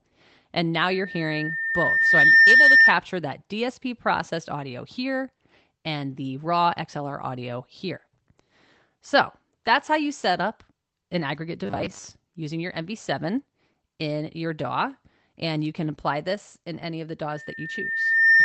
And now you're hearing both. So I'm able to capture that DSP processed audio here and the raw XLR audio here. So that's how you set up an aggregate device using your MV7 in your DAW. And you can apply this in any of the DAWs that you choose, as long as you're